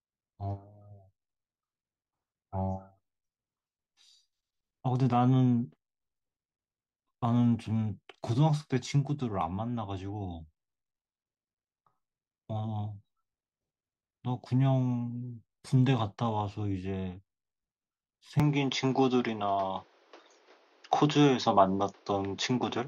어, 어. 아, 근데 나는, 나는 좀 고등학생 때 친구들을 안 만나가지고, 어, 나 그냥 군대 갔다 와서 이제 생긴 친구들이나 코즈에서 만났던 친구들?